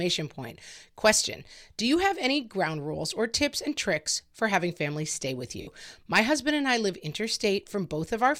point. Question Do you have any ground rules or tips and tricks for having families stay with you. My husband and I live interstate from both of our